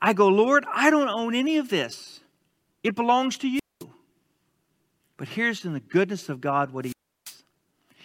I go, Lord, I don't own any of this. It belongs to you. But here's in the goodness of God what